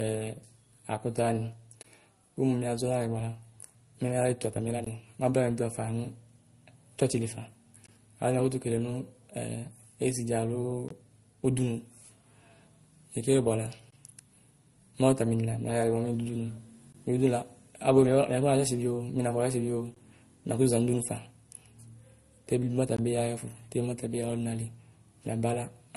ɛɛ akɔtaani. kumu miazɔ yalɛ la mɛ leetu atamilani mablamidu ɣafanu tsɔtsilifaa. alo miakutu kele nuu ɛ esidʒa aloo udunu faa. Tɛmi mɔtabiyaɣayefu, tɛmi mɔtabi yaɣɔlunali. miaba la